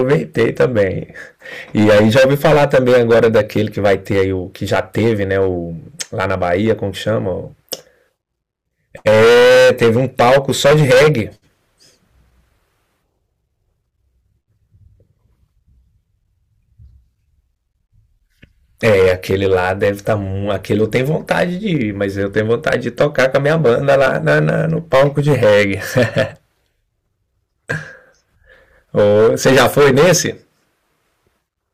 aproveitei também. E aí já ouvi falar também agora daquele que vai ter aí o que já teve, né, o lá na Bahia, como que chama? É, teve um palco só de reggae. É, aquele lá deve estar. aquele eu tenho vontade de ir, mas eu tenho vontade de tocar com a minha banda lá na, na- no palco de reggae. Ô, Você já foi nesse?